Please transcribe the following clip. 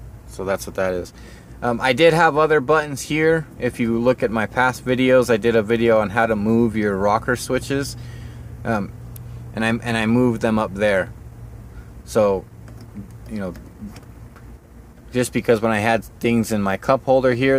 So that's what that is. Um, I did have other buttons here. If you look at my past videos, I did a video on how to move your rocker switches. Um, and, I, and I moved them up there. So, you know, just because when I had things in my cup holder here,